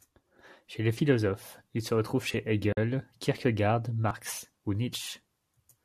Chez les philosophes, il se retrouve chez Hegel, Kierkegaard, Marx ou Nietschze.